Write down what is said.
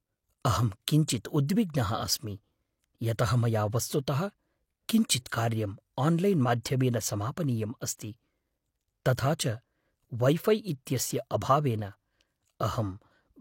अहं किञ्चित् उद्विग्नः अस्मि यतः मया वस्तुतः किञ्चित् कार्यम् आन्लैन्माध्यमेन समापनीयं अस्ति, तथा च वै फ़ै इत्यस्य अभावेन अहं